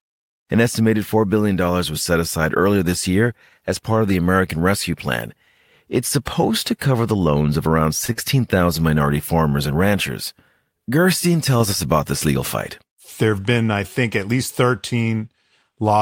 An estimated $4 billion was set aside earlier this year as part of the American Rescue Plan. It's supposed to cover the loans of around 16,000 minority farmers and ranchers. Gerstein tells us about this legal fight. There have been, I think, at least 13